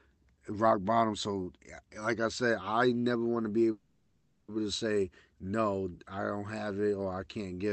rock bottom. So, like I said, I never want to be able to say, no, I don't have it or I can't give